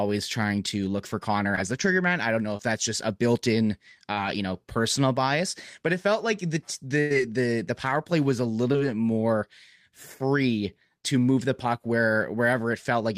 always trying to look for connor as the trigger man i don't know if that's just a built-in uh, you know personal bias but it felt like the the the, the power play was a little bit more free to move the puck where wherever it felt like